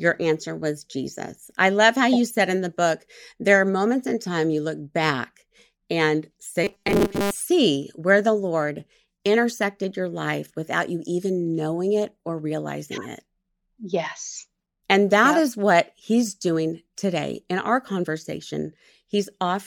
your answer was Jesus. I love how you said in the book, there are moments in time you look back and say, and you can see where the Lord intersected your life without you even knowing it or realizing it. Yes. And that yep. is what he's doing today in our conversation He's